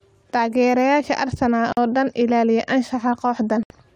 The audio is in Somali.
Taageerayaasha Arsenal oo dhan, ilaaliya anshaxa kooxdaan.